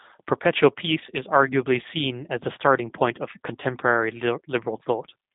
Perpetual peace is arguably seen as the starting point of contemporary liberal thought.